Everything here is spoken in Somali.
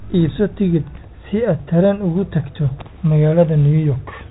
iibso tigidh si aad tareen ugu tagto magaalada new york